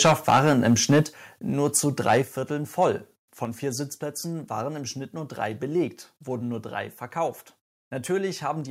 waren im Schnitt nur zu drei Vierteln voll. Von vier Sitzplätzen waren im Schnitt nur drei belegt, wurden nur drei verkauft. Natürlich haben die